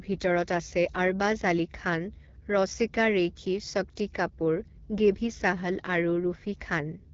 ভিতৰত আছে আৰবাজ আলী খান ৰৌছিকা ৰেইখি শক্তি কাপুৰ গেভি ছাহল আৰু ৰুফী খান।